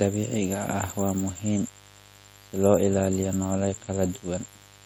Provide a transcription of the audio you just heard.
dabiiciga ah waa muhiim si loo ilaaliyo noole kala duwan.